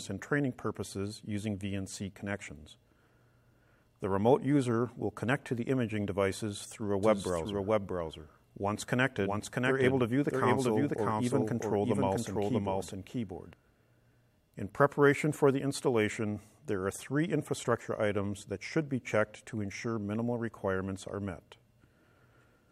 and training purposes using VNC connections. The remote user will connect to the imaging devices through a web browser. Once connected, they're able to view the console or even control the mouse and keyboard. In preparation for the installation, there are three infrastructure items that should be checked to ensure minimal requirements are met.